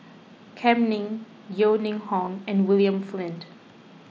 Kam Ning Yeo Ning Hong and William Flint